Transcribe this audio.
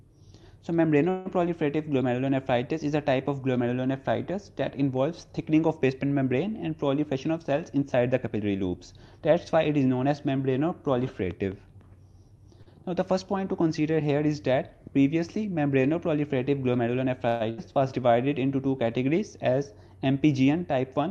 So membranoproliferative glomerulonephritis is a type of glomerulonephritis that involves thickening of basement membrane and proliferation of cells inside the capillary loops. That's why it is known as membranoproliferative. Now the first point to consider here is that Previously, membranoproliferative glomerulonephritis was divided into two categories as MPGN type 1